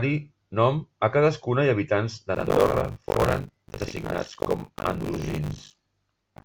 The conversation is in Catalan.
nom a cadascuna i habitants d'Andorra foren designats com a Andosins.